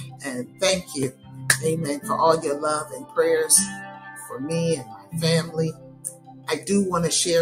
and thank you, amen, for all your love and prayers for me and my family. I do want to share